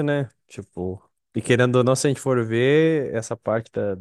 né? Tipo, e querendo ou não, se a gente for ver, essa parte da,